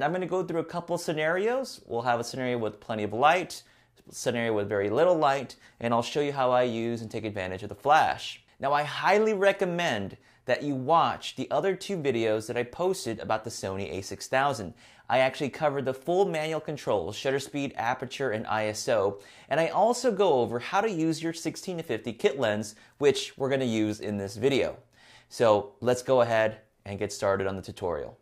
I'm gonna go through a couple scenarios. We'll have a scenario with plenty of light, scenario with very little light, and I'll show you how I use and take advantage of the flash. Now I highly recommend that you watch the other two videos that I posted about the Sony a6000. I actually covered the full manual controls, shutter speed, aperture, and ISO, and I also go over how to use your 16 to 50 kit lens, which we're gonna use in this video. So let's go ahead and get started on the tutorial.